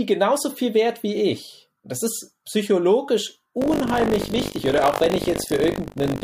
die genauso viel wert wie ich. Das ist psychologisch unheimlich wichtig. Oder auch wenn ich jetzt für irgendeinen